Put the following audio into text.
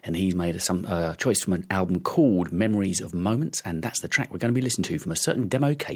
and he's made some uh, choice from an album called Memories of Moments, and that's the track we're going to be listening to from a certain demo,